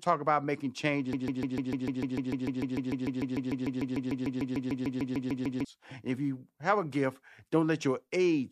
talk about making changes gifts. If you have a gift, don't let your age,